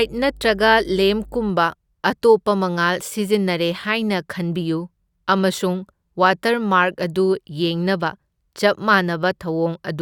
ꯅꯠꯇ꯭ꯔꯒ ꯂꯦꯝꯞꯀꯨꯝꯕ ꯑꯇꯣꯞꯄ ꯃꯉꯥꯜ ꯁꯤꯖꯤꯟꯅꯔꯦ ꯍꯥꯏꯅ ꯈꯟꯕꯤꯌꯨ ꯑꯃꯁꯨꯡ ꯋꯥꯇꯔꯃꯥꯔꯛ ꯑꯗꯨ ꯌꯦꯡꯅꯕ ꯆꯞ ꯃꯥꯟꯅꯕ ꯊꯧꯑꯣꯡ ꯑꯗꯨ